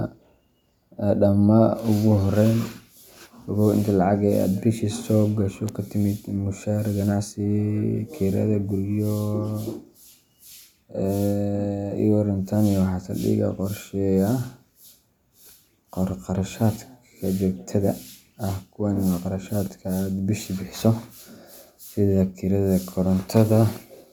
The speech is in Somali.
Dhammaa Ugu horreyn, ogow inta lacag ah ee aad bishii soo gasho ka timid mushaar, ganacsi, kirada guryo, iwaran Tani waa saldhigga qorshahaaga. Qor Kharashaadka Joogtada ah Kuwani waa kharashaadka aad bishiiba bixiso, sida:Kirada guriga Korontada,